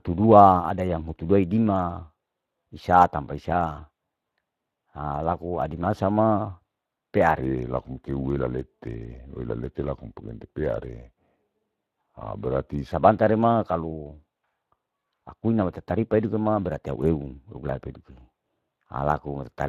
dua, ada yg hutu duadadima, isaa tanpa isaa ha laku adi masa ma peare re laku keu wela lete, wela lete laku pulente peare, aa jadi sabantare ma kalu aku ina metertaripa eduke ma berarti au eue au lae peduke, laku